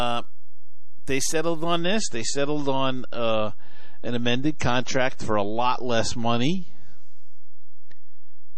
they settled on this. They settled on uh, an amended contract for a lot less money